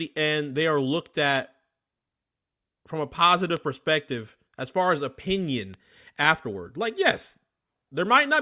and they are looked at from a positive perspective as far as opinion afterward. Like, yes, there might not